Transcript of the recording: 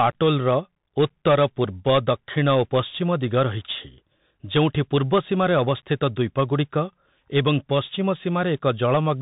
ଆଟୋଲ୍‌‌ର ଉତ୍ତର, ପୂର୍ବ, ଦକ୍ଷିଣ ଓ ପଶ୍ଚିମ ଦିଗ ରହିଛି, ଯେଉଁଠି ପୂର୍ବ ସୀମାରେ ଅବସ୍ଥିତ ଦ୍ଵୀପଗୁଡ଼ିକ ଏବଂ ପଶ୍ଚିମ ସୀମାରେ ଏକ ଜଳମଗ୍ନ